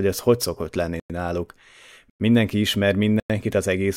hogy ez hogy szokott lenni náluk. Mindenki ismer mindenkit az egész